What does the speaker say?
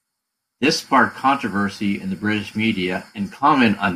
This sparked controversy in the British media and comment on